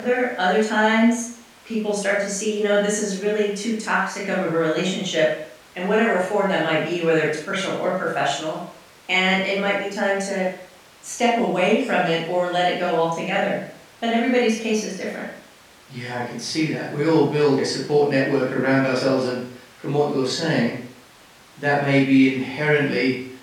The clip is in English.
Other times people start to see, you know, this is really too toxic of a relationship and whatever form that might be, whether it's personal or professional. And it might be time to step away from it or let it go altogether. But everybody's case is different. Yeah, I can see that. We all build a support network around ourselves. And from what you're saying, that may be inherently